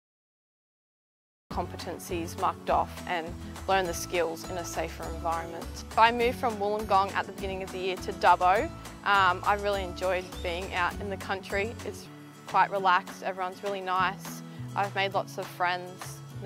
competencies marked off and learn the skills in a safer environment. I moved from Wollongong at the beginning of the year to Dubbo um, I've really enjoyed being out in the country. It's quite relaxed, everyone's really nice. I've made lots of friends,